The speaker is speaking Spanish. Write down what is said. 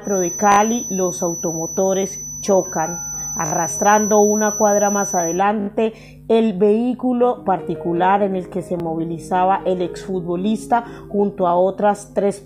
de Cali los automotores chocan, arrastrando una cuadra más adelante el vehículo particular en el que se movilizaba el exfutbolista junto a otras tres